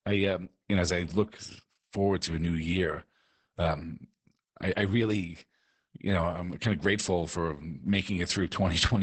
I, um, you know, as I look forward to a new year, um, I, I really you know, I'm kind of grateful for making it through 2021,